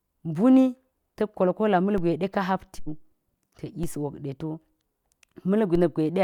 mbuni tak kolkola malgwe kahatiwa ta̱s yis ma̱lgwe ka haptiwu. na̱k gwe de